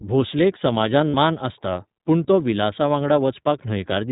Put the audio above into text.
भोंसलेक समाजांत मान आसता, पूण तो विलासावांगडा वचपाक न्हयकार